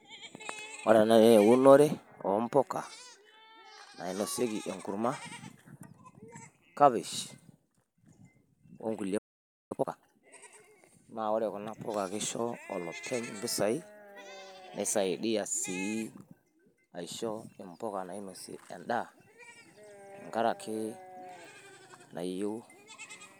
ore ena naa eunore oo mpuka nainosieki enkurma, kapish okulie puka, naa ore kuna puka kisho olopeny impisai, neisaidia sii aisho olopeny impuka nainosie edaa tenkaraki nayieu